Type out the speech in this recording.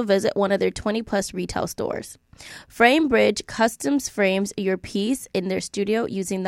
visit one of their 20 plus retail stores. Framebridge customs frames your piece in their studio using the